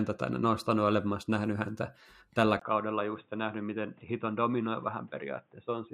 tänne nostanut, olen myös nähnyt häntä tällä kaudella just ja nähnyt, miten hiton dominoi vähän periaatteessa on